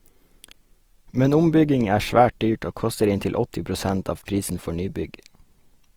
Men ombygging er svært dyrt, og koster inntil 80 prosent av prisen for nybygg.